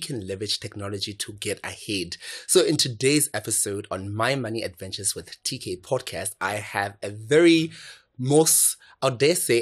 can leverage technology to get ahead. So in today's episode on My Money Adventures with TK podcast, I have a very most, I dare say,